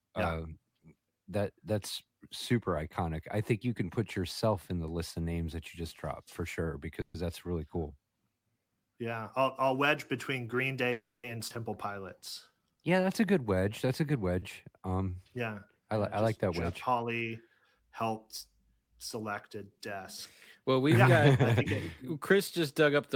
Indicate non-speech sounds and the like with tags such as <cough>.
uh, yeah. uh, that that's super iconic. I think you can put yourself in the list of names that you just dropped for sure because that's really cool. Yeah, I'll, I'll wedge between Green Day and Stone Temple Pilots. Yeah, that's a good wedge. That's a good wedge. Um, yeah, I, li- I like that wedge. Jeff Holly helped selected desk. Well, we've yeah, got <laughs> it, Chris just dug up the